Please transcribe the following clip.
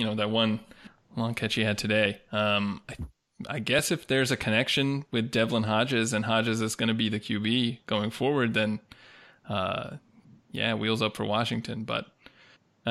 know, that one long catch he had today. Um, I, I guess if there's a connection with Devlin Hodges and Hodges is going to be the QB going forward, then, uh, yeah, wheels up for Washington. But I